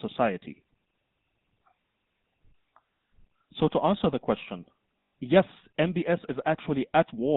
society. So, to answer the question, yes, MBS is actually at